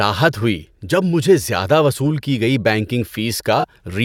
راحت ہوئی جب مجھے زیادہ وصول کی گئی بینکنگ فیس کا ری